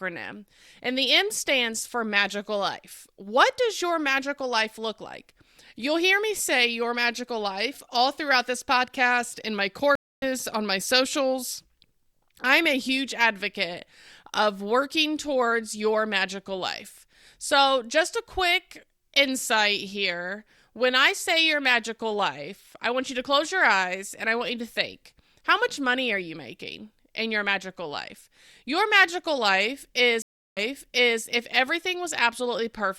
acronym, and the M stands for magical life. What does your magical life look like? You'll hear me say your magical life all throughout this podcast, in my courses, on my socials. I'm a huge advocate of working towards your magical life. So, just a quick insight here. When I say your magical life, I want you to close your eyes and I want you to think how much money are you making? in your magical life. Your magical life is if everything was absolutely perfect